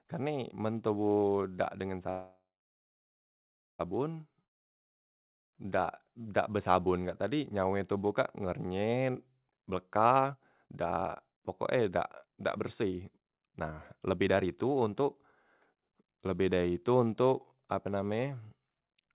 karne men toboh dak dengan sabon dak dak be sabon kak tadi nyawe toboh kak ngernyet, beleka, dak pokok e dak dak berseh. Nah lebeh dari itu ontok lebeh dari itu ontok ape name e